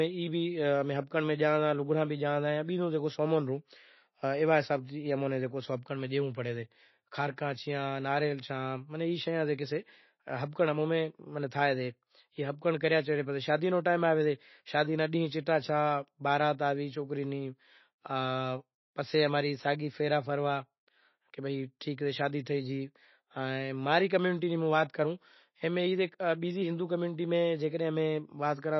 نیں انعام ہالوں، تو وشوامنتر کیدہو کہ اماں نے تماری راجدھانی زوئے سے، تو راجا ہریچند نی کیدہو کہ راجدھانی تو اوس ہی تمیں آلے ناکھوں، پنڑ توں ناری سو زے ناری اینی راجدھانی نی حقدار نتھی، زے کدھے پرش ہوں تماں نیں اوس ئے آلے ناکھاں، تو ایتلاں میں وشوامنتر آلے آئے ٹھک تھیو کہے ای تو ناری سے پنڑ ہوں تو پرش سوں، تو راجا ہریچند نی کیدہو کہ گرودیو ای تماں نیں میں ڈان کریو